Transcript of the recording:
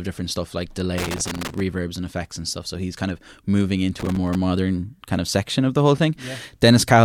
of different stuff like delays and reverbs and effects and stuff. So he's kind of moving into a more modern kind of section of the whole thing. Yeah. Dennis Cahill